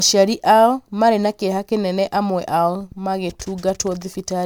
aciari ao marĩ na kĩeha kĩnene amwe ao magĩtungatwo thibitarĩ-inĩ